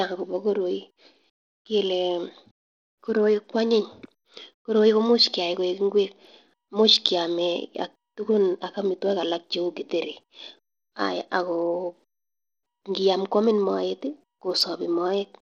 akopa koroi, kele koroi kwanyiny ,koroi komuch keyai koik ngwek much keame ak amitwokik alak cheu githeri ako ngiam kwamin moet, kosapi moet.